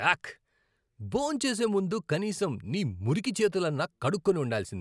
యాక్! భోంచేసే ముందు కనీసం నీ మురికి చేతులన్నా కడుక్కుని ఉండాల్సింది.